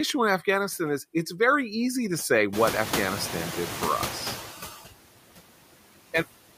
issue in Afghanistan is it's very easy to say what Afghanistan did for us. And